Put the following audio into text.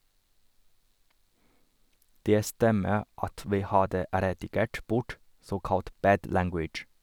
- Det stemmer at vi hadde redigert bort såkalt "bad language".